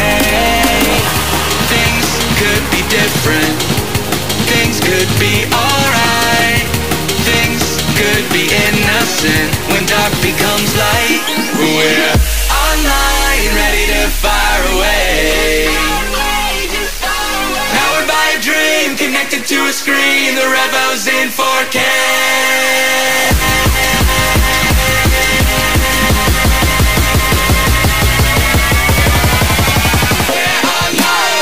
prey Things could be different Things could be alright Things could be innocent When dark becomes connected to a screen.